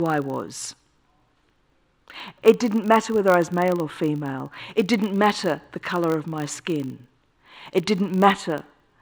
I was. It didn't matter whether I was male or female. It didn't matter the colour of my skin. It didn't matter